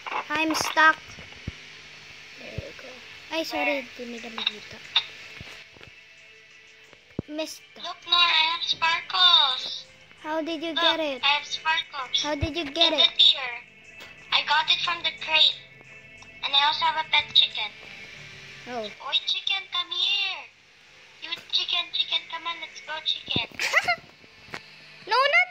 I'm stuck. There you go. Ay, sorry. Hindi nila makita. Missed. Look, Nora, I have sparkles. How did you Look, oh, get it? I have sparkles. How did you get In it? The theater. I got it from the crate. And I also have a pet chicken. Oh. Oi, chicken, come here. You chicken, chicken, come on, let's go, chicken. no, not